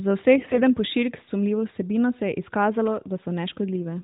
Za vseh sedem pošiljk s sumljivo vsebino se je izkazalo, da so neškodljive.